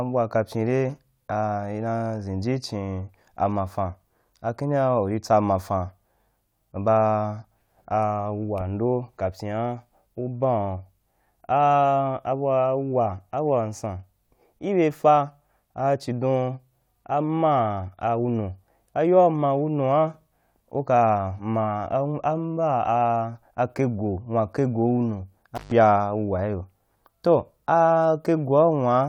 wa kapyin dei ina ʒinji ichin ambafan a kindea uri tsaambafen ba awuwaandou kapyian u baun a a abua wuwa abua nsan i be fa a chidon a ma a wunu ayoa u ma wunu a kuka ma a ma ambaake go nwu kegou wunu, mbya wuwa i yo toh a a kegoa ku nwaa